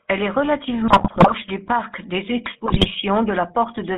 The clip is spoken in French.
Elle est relativement proche du Parc des expositions de la porte de